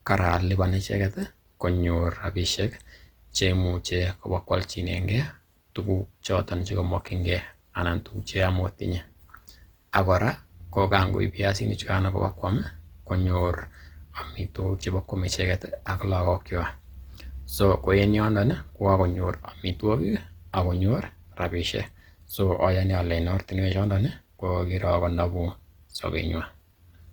karalipan icheget, konyor rabishek che imuche kobakoalchinenge tuguk choton che komokinge anan tuguk che kamagotinye. Ak kora ko kangoib biasinik chugan ibakwam konyor tuguk chebokwome icheget ak lagokkywak. So ko en yondo ko kagonyor amitwogik akkonyor rabishek. Ayoni ole en ortinwek chondon ko kirokonobu sobenywan.